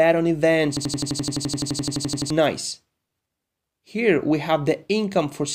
bet on events, nice. Here we have the income for